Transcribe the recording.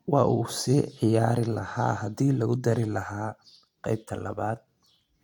Waa uu sii ciyaari lahaa hadii lagu duri lahaa qeybta labaad.